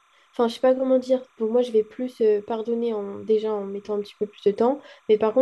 Enfin, je sais pas comment dire. Donc moi je vais plus euh, pardonner en déjà en mettant un petit peu plus de temps, mais par contre,